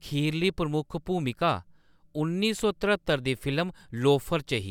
खीरली प्रमुख भूमिका उन्नी सौ तहरत्तर दी फिल्म लोफर च